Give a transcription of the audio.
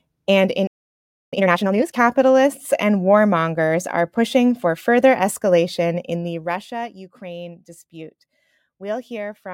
And in international news, capitalists and warmongers are pushing for further escalation in the Russia Ukraine dispute. We'll hear